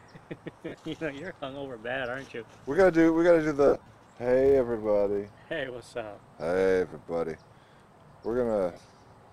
you know, you're hungover bad, aren't you? We gotta do, we gotta do the, hey everybody. Hey, what's up? Hey everybody. We're gonna,